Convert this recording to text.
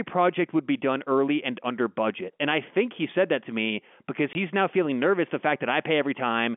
project would be done early and under budget. And I think he said that to me because he's now feeling nervous the fact that I pay every time